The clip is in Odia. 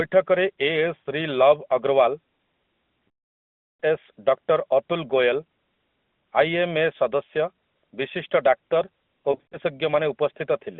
ବୈଠକରେ AS Shri Lav Agarwal, DGHS doctor Atul Goyal, IMA ସଦସ୍ୟ, ବିଶିଷ୍ଟ ଡାକ୍ତର ଓ ବିଶେଷଜ୍ଞମାନେ ଉପସ୍ଥିତ ଥିଲେ